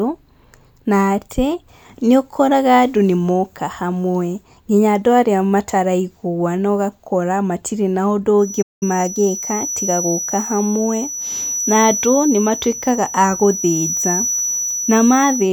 na atĩ nĩ ũkoraga andũ nĩmoka hamwe. Nginya andũ arĩa matariguana ũgakora matirĩ na ũndũ ũngĩ mangĩka tiga gũka hamwe. Na andũ nĩ matuĩkaga a gũthĩnja, na mathĩnja